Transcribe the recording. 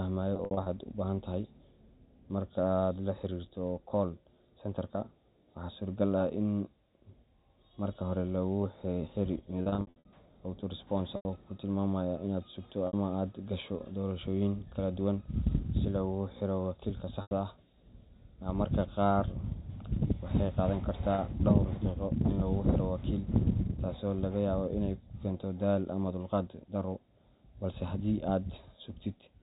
fahmaya waxa aad uga baahantahay. Marka aad la xiriirto call centreka, waxaa suuragal ah in marka hore lagugu xiro nidaam auto-response ah oo kuu tilmaamaya inaad sugto ama aad gasho doorashooyin kala duwan si laguugu xiro wakiilka saxda ah. Mararka qaar waxay qaadan kartaa dhowr daqiiqo in lagu xiro wakiil, taasoo laga yaabo inay ku keento daal ama dulqaad darro, balse haddii aad sugtid.